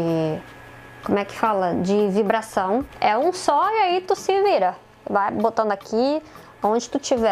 de como é que fala? De vibração. É um só e aí tu se vira. Vai botando aqui onde tu tiver